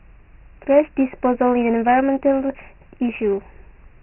thrash disposal is an environmental issue